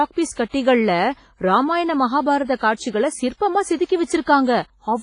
chalk piece கட்டிகள்ல ராமாயண மஹாபாரத காட்சிகளை சிற்பமாக செதுக்கி வெச்சிருக்காங்க...